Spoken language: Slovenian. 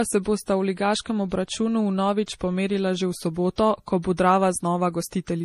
se bosta v ligaškem obračunu vnovič pomerila že v soboto, ko bo Drava znova gostiteljica.